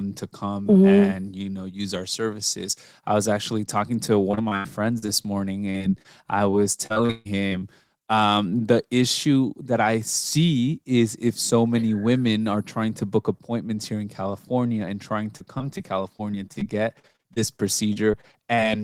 to come mm-hmm. and you know use our services i was actually talking to one of my friends this morning and i was telling him um, the issue that i see is if so many women are trying to book appointments here in california and trying to come to california to get this procedure and